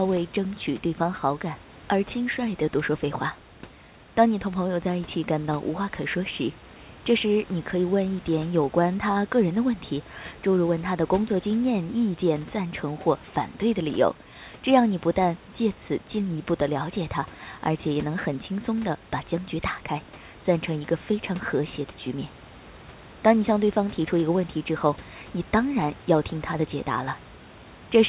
为争取对方好感而轻率的多说废话。当你同朋友在一起感到无话可说时，这时，你可以问一点有关他个人的问题，诸如问他的工作经验、意见、赞成或反对的理由。这样，你不但借此进一步的了解他，而且也能很轻松的把僵局打开，赞成一个非常和谐的局面。当你向对方提出一个问题之后，你当然要听他的解答了。这